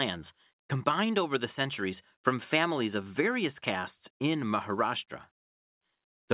clans, combined over the centuries from families of various castes in Maharashtra. The